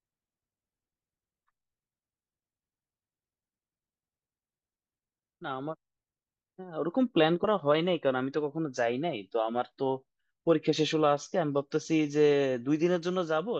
না আমার হ্যাঁ, ওরকম প্ল্যান করা হয় নাই কারণ আমি তো কখনো যাই নাই তো আমার তো পরীক্ষা শেষ হলো আজকে আমি ভাবতেছি যে দুই দিনের জন্য যাব